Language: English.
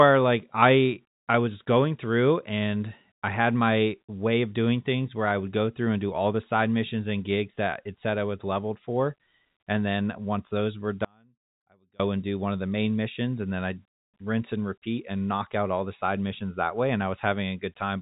where like I I was going through and I had my way of doing things where I would go through and do all the side missions and gigs that it said I was leveled for. And then once those were done, go and do one of the main missions and then I'd rinse and repeat and knock out all the side missions that way. And I was having a good time,